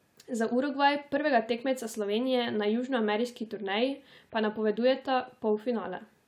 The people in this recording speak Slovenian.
Za Urugvaj, prvega tekmeca Slovenije na južnoameriški turneji, pa napovedujeta polfinale.